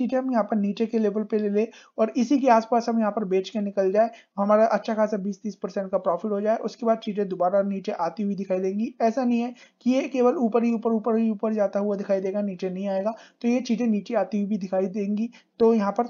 चीज़ें हम यहाँ पर नीचे के लेवल पे ले ले और इसी के आसपास हम यहाँ पर बेच के निकल जाए हमारा अच्छा खासा 20-30 परसेंट का प्रॉफिट हो जाए उसके बाद चीज़ें दोबारा नीचे आती हुई दिखाई देंगी ऐसा नहीं है है कि ये केवल ऊपर ही ऊपर ऊपर ही ऊपर जाता हुआ दिखाई देगा नीचे नहीं आएगा तो ये चीज़ें नीचे आती हुई भी दिखाई देंगी तो यहाँ पर